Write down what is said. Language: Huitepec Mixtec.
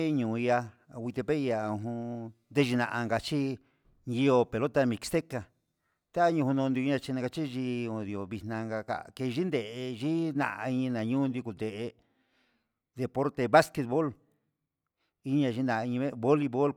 ihó ya'a ajutepec ndeniu nanka chí ihó pelota mixteco ta ñonon ndiaa nakachí yii hó vixnanka ká keyunde he yiná inina añun ndukun ndé deporte basquet bol iña'a yinime bolibol